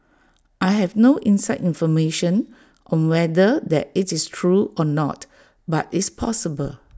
I have no inside information on whether that IT is true or not but it's possible